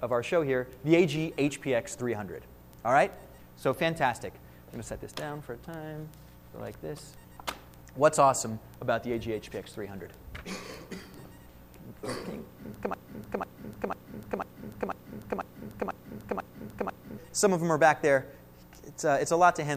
of our show here, the AG HPX 300. All right? So fantastic. I'm going to set this down for a time, like this. What's awesome about the AG HPX 300? you, can my some of them are back there. It's, uh, it's a lot to handle,